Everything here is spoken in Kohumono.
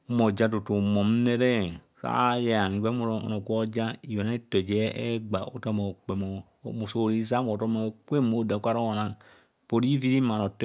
Mo oja tu tu mom nrere sa ayeng ani gwen ore ono gwe oja ibhen etor ja egba othanga hokpem ohumo osa ora izam opa ora virima aro